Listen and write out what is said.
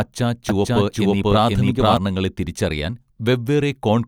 പച്ച ചുവപ്പ് എന്നീ പ്രാഥമിക വർണങ്ങളെ തിരിച്ചറിയാൻ വെവ്വേറെ കോൺ